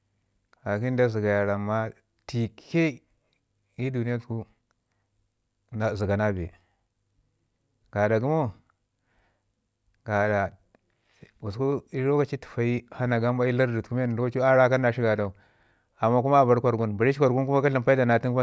ka ki nda zəgaya ramma duniya tike ii tuku zagana bee gaɗa gəmo gaɗa lakwfu tufayi hanagamba ii lardi tuku men lakwtu a rakan na shi gaɗau amman kuma a bar kwargun ba ri ci kwargun nin inde ka dlam paida na atu nin